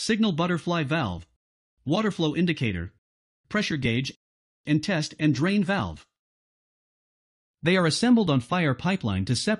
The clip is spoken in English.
signal butterfly valve, water flow indicator, pressure gauge, and test and drain valve. They are assembled on fire pipeline to